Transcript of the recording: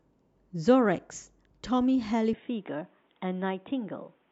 Xorex Tommy Hilfiger and Nightingale